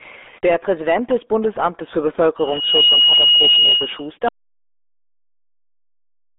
Der Präsident des Bundesamtes für Bevölkerungsschutz und Katastrophenhilfe Schuster